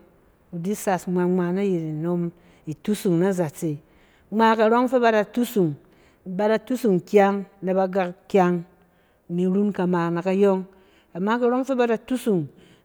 ku di sas ngma-ngma nayit nnom itusung na zatse. Ngma karↄng fɛ ba da tusung, bada tusung kyang na ba gang kyang. Imi run kama na kayↄng. Ama karↄng fɛ ba da tusung